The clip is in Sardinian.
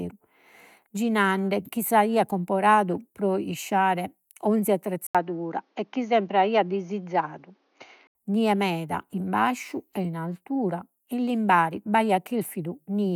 Chi s'aiat comporadu pro 'isciare 'onzi attrezzadura e chi sempre aiat disizadu nie meda in basciu e in altura, in Limbari b'aiat cherfidu nie